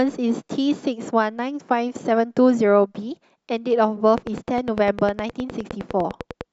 is T six one nine five seven two zero B and date of birth is ten November nineteen sixty four